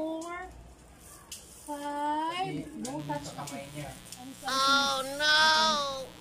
four, five. Don't touch ako. Ano oh no!